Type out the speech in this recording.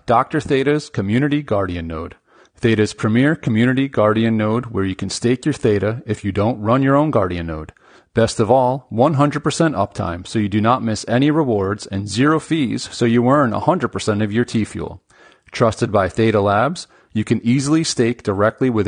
Dr. Theta's Community Guardian Node. Theta's premier community Guardian node where you can stake your Theta if you don't run your own Guardian node. Best of all, 100% uptime so you do not miss any rewards and zero fees so you earn 100% of your T Fuel. Trusted by Theta Labs, you can easily stake directly within